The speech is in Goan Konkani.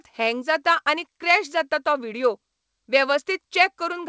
हँग जाता आनी क्रॅश जाता तो व्हिडियो. वेवस्थीत चॅक करून